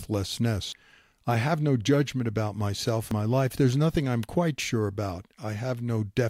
worthlessness. I have no judgment about myself my life. There's nothing I'm quite sure about. I have no